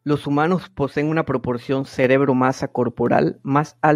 Los humanos poseen una proporción cerebro-masa corporal más alta